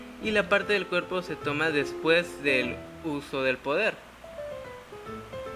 y la parte del cuerpo se toma después del uso del poder.